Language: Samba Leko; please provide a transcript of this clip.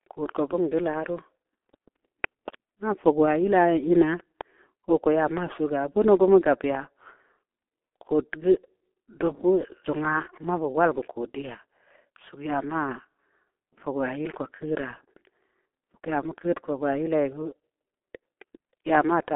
kod ko beun dii laaruu, maa fogwaa yial yan ina, oo ko ya man suga beuno geu mu gab ya, kod geu dob woya zong aah ma beu wall geu kod dii yaa, suk ya ma fogwaa yil ko keuraa, sug ya mu keud fogwaa yil wa geu, ya mataa